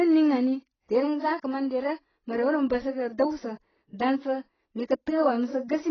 ən niŋ ani. Re ren zaka man derə mə rew ren bəsəgə dəw sa'. Matami bə' ən niŋ ani. Re ren zakə man derə mə rew ren bə səgə dəwsə'. Dan sə mi kə təə' wanuu gəsimi